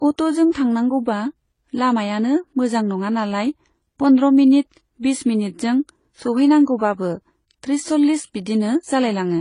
अट'जों थांनांगौबा लामायानो मोजां नङानालाय पन्द्र मिनिट, बिस मिनिटजों सहैनांगौबाबो थ्रिस सल्लिस बिदिनो जालायलाङो।